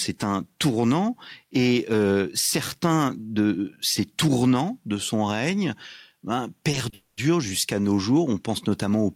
c'est un tournant, et euh, certains de ces tournants de son règne ben, perdure jusqu'à nos jours. On pense notamment au